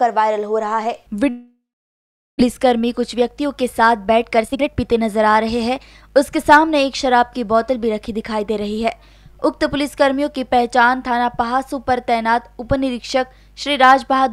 viral हो रहा है वीडियो पुलिसकर्मी कुछ व्यक्तियों के साथ बैठकर सिगरेट पीते नजर आ रहे हैं उसके सामने एक शराब की बोतल भी रखी दिखाई दे रही है उक्त पुलिसकर्मियों की पहचान थाना पहासू पर तैनात उप निरीक्षक श्री राज बहादुर